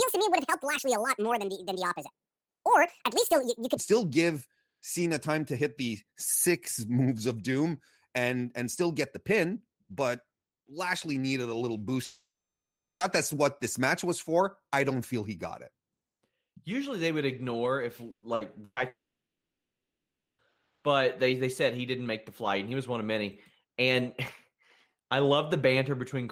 feels to me it would have helped Lashley a lot more than the than the opposite. Or at least still you, you could still give Cena time to hit the six moves of doom and and still get the pin, but Lashley needed a little boost thought that's what this match was for. I don't feel he got it. Usually they would ignore if like the fact but they they said he didn't make the flight and he was one of many. And I love the banter between